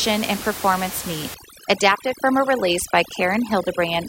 and Performance Meet, adapted from a release by Karen Hildebrand,